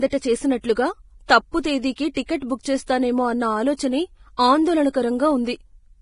కిందట చేసినట్లుగా తప్పు తేదీకి టికెట్ బుక్ చేస్తానేమో అన్న ఆలోచనే ఆందోళనకరంగా ఉంది.